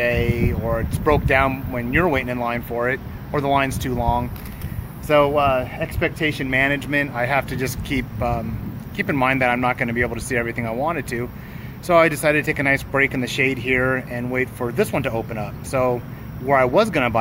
day or it's broke down when you're waiting in line for it or the line's too long. So uh, expectation management, I have to just keep, um, keep in mind that I'm not gonna be able to see everything I wanted to. So I decided to take a nice break in the shade here and wait for this one to open up. So where I was gonna